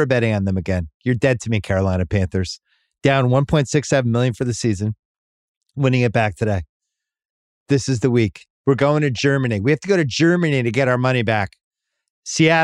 betting on them again. You're dead to me, Carolina Panthers. Down 1.67 million for the season, winning it back today. This is the week. We're going to Germany. We have to go to Germany to get our money back. Seattle,